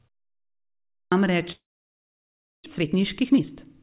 namreč svetniških mest.